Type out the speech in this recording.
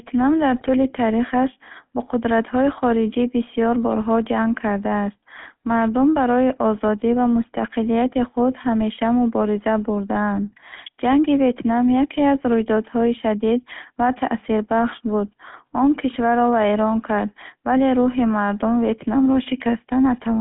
Ветнам дар тӯли таърихаш бо қудратҳои хориҷӣ бисёр борҳо ҷанг кардааст. Мардум барои озодӣ ва мустақилияти худ ҳамеша мубориза бурдаанд. Ҷанги Ветнам яке аз рӯйдодҳои шадид ва таъсирбахш буд. Он кишварро вайрон кард, вале рӯҳи мардуми ветнамиро шикаста натавонист. Имрӯз Ветнам кишвари осоишта ва